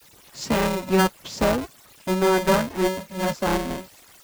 Samgyeopsal Unadon and Lasagna